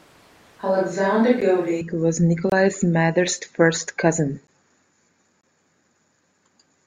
Alexander Goedicke was Nikolai Medtner's first cousin.